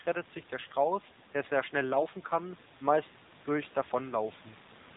rettet sich der Strauß, der sehr schnell laufen kann, meist durch Davonlaufen.